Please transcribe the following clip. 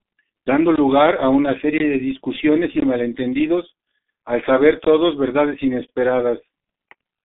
Dando lugar a una serie de discusiones y malentendidos al saber todos verdades inesperadas.